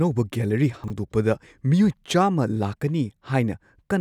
ꯑꯅꯧꯕ ꯒꯦꯂꯔꯤ ꯍꯥꯡꯗꯣꯛꯄꯗ ꯃꯤꯑꯣꯏ ꯱꯰꯰ ꯂꯥꯛꯀꯅꯤ ꯍꯥꯏꯅ